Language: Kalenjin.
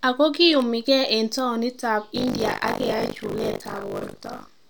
Ako kiyumii kee en towunitab India ak keyai chuleetab borto